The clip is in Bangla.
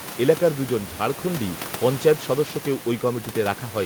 এলাকার দুজন ঝাড়খণ্ডী পঞ্চায়েত সদস্যকেও ওই কমিটিতে রাখা